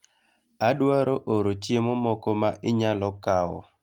Adwaro oro chiemo moko ma inyalo kawo